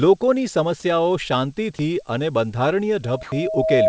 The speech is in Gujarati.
લોકોની સમસ્યાઓ શાંતિથી અને બંધારણીય ઢબથી ઉકેલવી.